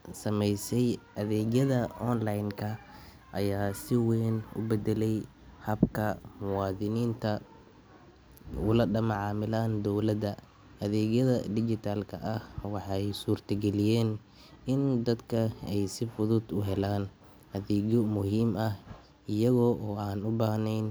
samaysay adeegyada online ka ayaa si weyn u bedelay habka muwaadiniintu ula macaamilaan dowladda. Adeegyada dijitalka ah waxay suurtageliyeen in dadku ay si fudud u helaan adeegyo muhiim ah iyaga oo aan u baahnayn